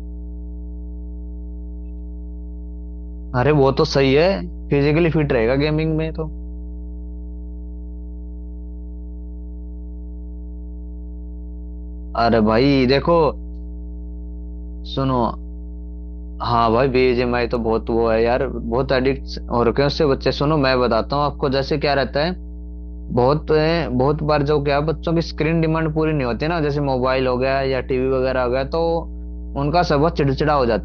अरे वो तो सही है फिजिकली फिट रहेगा गेमिंग में तो अरे भाई देखो सुनो हाँ भाई बीजीएमआई तो बहुत वो है यार बहुत एडिक्ट हो रखे हैं उससे बच्चे सुनो मैं बताता हूँ आपको जैसे क्या रहता है बहुत अ, बहुत बार जो क्या है, बच्चों की स्क्रीन डिमांड पूरी नहीं होती ना जैसे मोबाइल हो गया या टीवी वगैरह हो गया तो उनका स्वभाव चिड़चिड़ा हो जाता